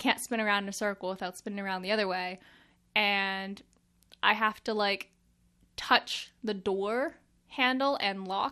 can't spin around in a circle without spinning around the other way. And I have to like touch the door handle and lock